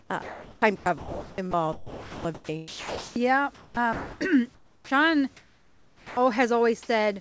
uh, time travel involved and people have changed things. Yeah. Um, Sean oh, has always said